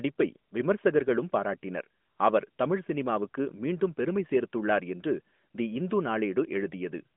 நடிப்பை விமர்சகர்களும் பாராட்டினர், அவர் 'தமிழ் சினிமாவுக்கு மீண்டும் பெருமை சேர்த்துள்ளார்' என்று தி இந்து நாளேடு எழுதியது.